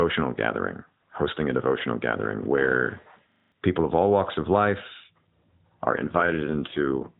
devotional gathering, hosting a devotional gathering where people of all walks of life are invited into